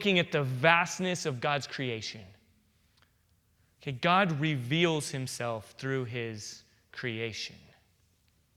looking at the vastness of God's creation. Okay, God reveals himself through his creation.